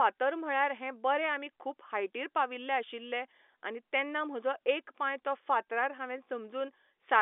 फातर म्हळ्यार हें बरें आमी खूूब हायटीर पाविल्ले आशिल्ले आनी तेन्ना म्हजो एक पांय तो फातरार हांवेन समजून